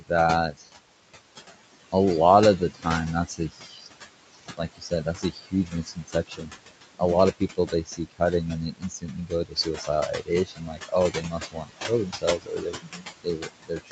that a lot of the time that's a like you said, that's a huge misconception a lot of people they see cutting and they instantly go to suicidal ideation like oh they must want to kill themselves or they're mm-hmm. they were they're trying